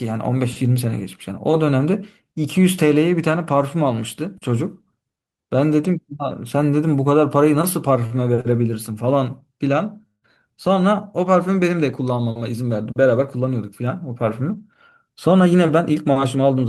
yani 15-20 sene geçmiş yani. O dönemde 200 TL'ye bir tane parfüm almıştı çocuk. Ben dedim "Ya sen dedim bu kadar parayı nasıl parfüme verebilirsin falan filan. Sonra o parfümü benim de kullanmama izin verdi. Beraber kullanıyorduk filan o parfümü. Sonra yine ben ilk maaşımı aldığım